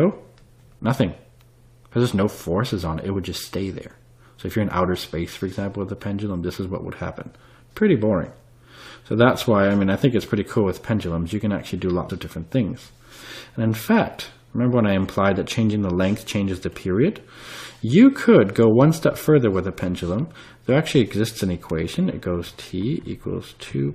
go? Nothing. Because there's no forces on it. It would just stay there. So if you're in outer space, for example, with a pendulum, this is what would happen. Pretty boring. So that's why, I mean, I think it's pretty cool with pendulums. You can actually do lots of different things. And in fact, remember when I implied that changing the length changes the period? You could go one step further with a pendulum. There actually exists an equation. It goes t equals 2